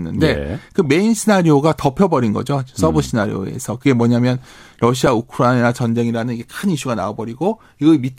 예. 그 메인 시나리오가 덮여버린 거죠 서브 음. 시나리오에서 그게 뭐냐면 러시아 우크라이나 전쟁이라는 이게 큰 이슈가 나와버리고 이거 그